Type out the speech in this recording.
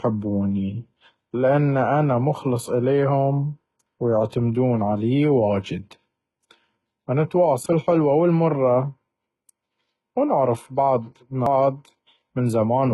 يحبوني لأنه أنا مخلص إليهم ويعتمدون علي واجد، ونتواصل في الحلوة والمرة، ونعرف بعضنا يعني من زمان